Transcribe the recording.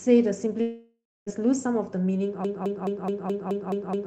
say the simplified lose some of the meaning of